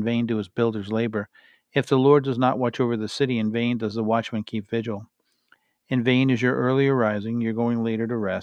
vain do his builders labor. If the Lord does not watch over the city, in vain does the watchman keep vigil. In vain is your early rising, your going later to rest.